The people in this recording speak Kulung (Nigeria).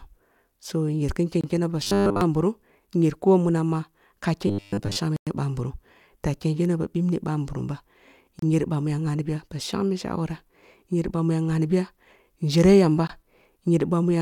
so nyer kin ken kene woh ba shangme bahnburuu nyer ki woh munam ma ka ken ken woh ba shangone ъanburun da ken kene woh ba bibne ban burum ba nyu ъbah mu ya ngha na biya ba shanghe shawara nyer ba mu ya ngha na biya njere yamba nyer ba mu ya